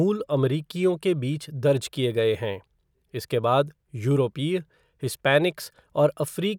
मूल अमरीकियों के बीच दर्ज किए गए हैं, इसके बाद यूरोपीय, हिस्पैनिक्स और अफ़्रीकी